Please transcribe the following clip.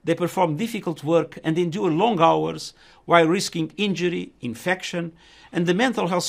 They perform difficult work and endure long hours while risking injury, infection, and the mental health